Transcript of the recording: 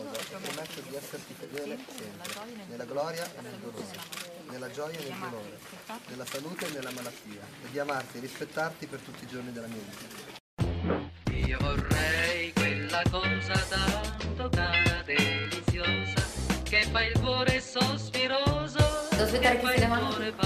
e prometto di esserti fedele sempre, nella gloria e nel dolore nella gioia e nel dolore, nella salute e nella malattia, e di amarti e rispettarti per tutti i giorni della mia vita. Io vorrei quella cosa tanto cara, deliziosa, che fa il cuore sospiroso, che fa il cuore